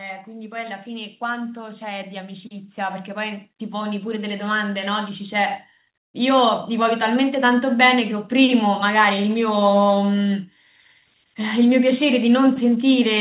Eh, quindi poi alla fine quanto c'è di amicizia, perché poi ti poni pure delle domande, no? Dici, cioè, io li voglio talmente tanto bene che opprimo magari il mio, mh, eh, il mio piacere di non sentire,